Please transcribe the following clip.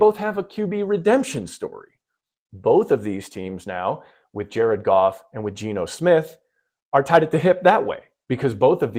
both have a QB redemption story. Both of these teams now, with Jared Goff and with Geno Smith, are tied at the hip that way because both of